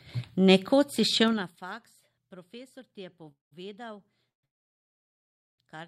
Nekoč si šel na faks, profesor ti je povedal, kar